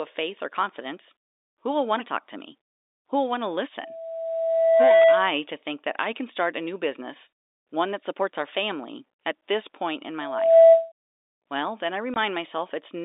of faith or confidence. Who will want to talk to me? Who will want to listen? Who am I to think that I can start a new business, one that supports our family, at this point in my life? Well, then I remind myself it's